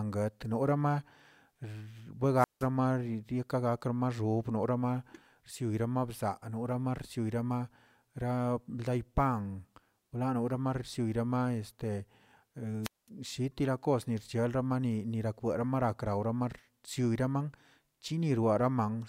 guet norama, buegakrama bidie ka gakra maxobrnorama bsiurama bzaa norama rsiorama ra raipan rarorama xsioyrama este shitira kosni yaalyamani- ni rakwera marakə oramar chsiyuyraman chiniroar man